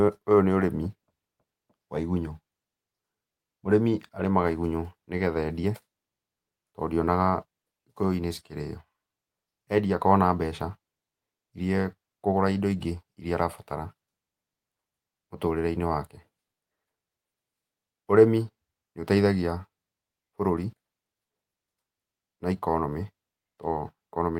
ũyũ nĩ ũrĩmi, wa igunyũ. Mũrĩmi arĩmaga igunyũ nĩgetha endie, tondũ ndionaga Gĩkũyu-inĩ cikĩrĩo. Endia akona mbeca, iria ekũgũra indo ingĩ iria arabatara, mũtũrĩre-inĩ wake. Ũrĩmi nĩũteithagia bũrũri na economy tondũ economy